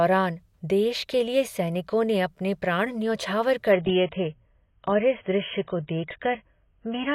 दौरान देश के लिए सैनिकों ने अपने प्राण न्यौछावर कर दिये थे और इस दृश्य को देख कर मेरा